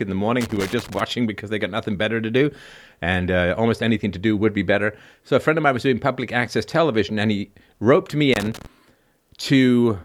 in the morning who are just watching because they got nothing better to do? And uh, almost anything to do would be better. So a friend of mine was doing public access television and he roped me in to